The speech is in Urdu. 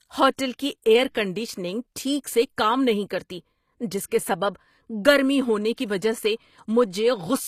ہوٹل کی ایئر کنڈیشنگ ٹھیک سے کام نہیں کرتی جس کے سبب گرمی ہونے کی وجہ سے مجھے غصہ